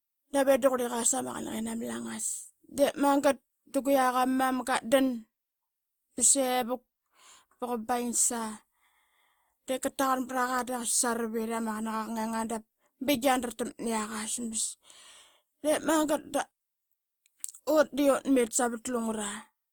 Dave da qurliqa sama qanaqini ama langas, de magat da gu yak ama mam qatdan ba semak da qa baing sasa de qataqan braqa de qasa saravit i ama qanaqaqa qanganga dap bingia dra takmat ni aqa smas. De magat dut de utmit savat lungra